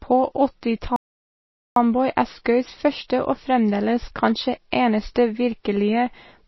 På 80-tallet Tomboy Askøys første og fremdeles kanskje eneste virkelige